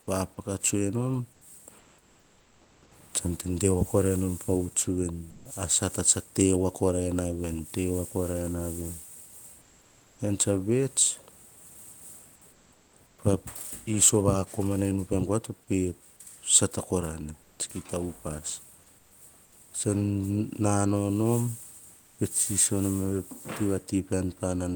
vapa ka tsue nom, tsan dende koraim pa uts veni. Vian tsa pe sata kora ne kita upas. Tsa na nau nom, vets sisiona nom peti vati. Pean nan